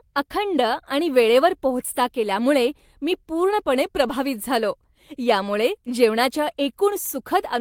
अखंड आणि वेळेवर पोहोचता केल्यामुळे मी पूर्णपणे प्रभावित झालो, यामुळे जेवणाच्या एकूण सुखद